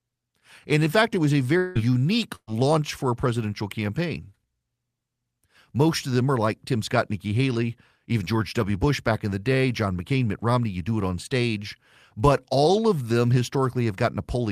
And in fact, it was a very unique launch for a presidential campaign. Most of them are like Tim Scott, Nikki Haley, even George W. Bush back in the day, John McCain, Mitt Romney, you do it on stage. But all of them historically have gotten a polling